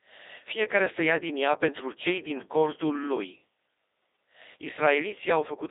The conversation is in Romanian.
Fiecare să ia din ea pentru cei din cortul lui.” Israeliții au făcut